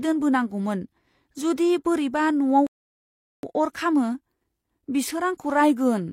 दोनबोनांगौमोन। जुदि बोरैबा न'आव अर खामो, बिसोर आंखौ राइगोन।